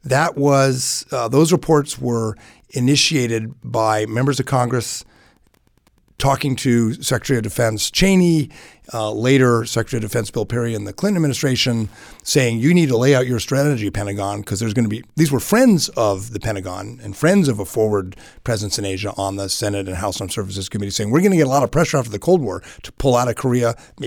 That was, uh, those reports were initiated by members of Congress talking to Secretary of Defense Cheney uh, later, Secretary of Defense Bill Perry in the Clinton administration saying, you need to lay out your strategy, Pentagon, because there's going to be, these were friends of the Pentagon and friends of a forward presence in Asia on the Senate and House Armed Services Committee saying, we're going to get a lot of pressure after the Cold War to pull out of Korea,